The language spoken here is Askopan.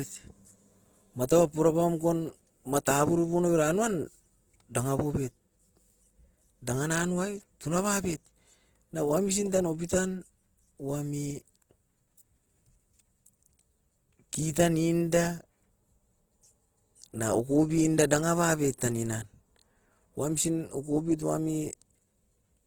Matau purapam kon matapuru punuran wan, danga popit. Dangan nanuai tuna papit na wamsin tan opitan wami kitan ninda na ukubinda danga babit tan inan. Wamsin okopito wami